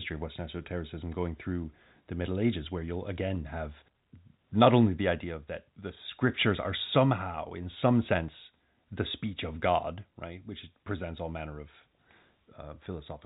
history of Western esotericism going through the Middle Ages, where you'll again have not only the idea of that the scriptures are somehow, in some sense, the speech of God, right, which presents all manner of uh, philosophical